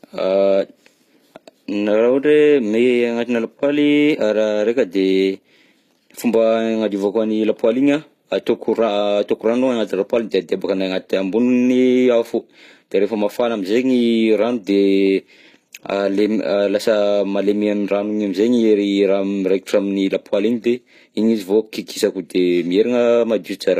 Raha ohatra hoe mey agnatina lapoaly, a raha reka de, fomba agnadiovako an'ny lapoaly igny an, ataoko ra- ataoko rano anaty lapoaly de adebokanahy agnaty amboniny afo, rehefa mafana amizay ny rano de, malemy, lasa malemy amin'ny rano iny am'zegny ny raha miraikitra amin'ny lapoaly iny de iny izy vao kikisako de miherigna madio tsara.